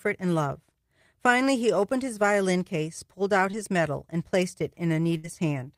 and love. Finally, he opened his violin case, pulled out his medal, and placed it in Anita's hand.